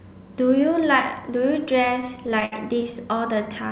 do you like do you dress like this all the